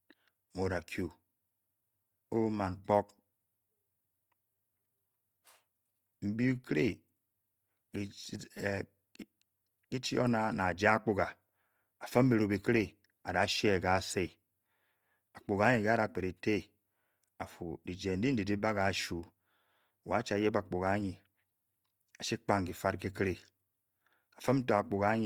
ba wa ka